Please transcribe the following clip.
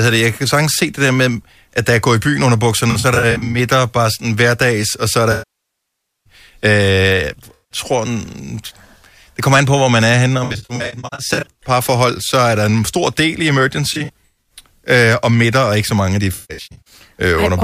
hedder det, jeg kan sagtens se det der med, at der går i byen under bukserne, og så er der midter, bare sådan hverdags, og så er der tror, det kommer an på, hvor man er henne. Om hvis du er i et meget sat parforhold, så er der en stor del i emergency, øh, og midter, og ikke så mange af de flashy øh, underbukser.